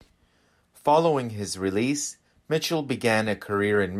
Following his release, Mitchell began a career in